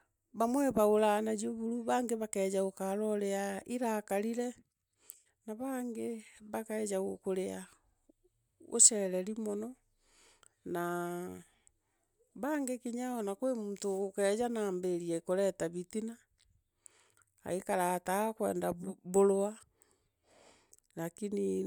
bamwe nibauraa najio buru bangi bakeeja ukarorea ikarorea irakarire na bangi bakeja gukurea uchereri mono naa bangi ona kwi muntu ukeeja na waambirie kuveta bitina aikavaa ta akwenda burwaa rakmi